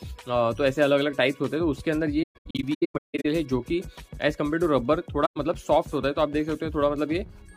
तो ऐसे अलग अलग टाइप्स होते हैं तो उसके अंदर ये ई वी ए मटेरियल है जो कि एज कम्पेयर टू रबर थोड़ा मतलब सॉफ्ट होता है तो आप देख सकते हो थोड़ा मतलब ये